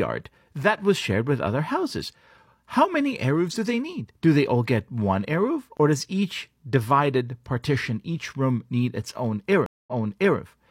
that was shared with other houses. How many Eruvs do they need? Do they all get one Eruv, or does each divided partition, each room, need its own Eruv?